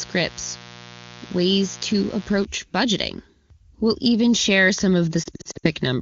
scripts, ways to approach budgeting. We'll even share some of the specific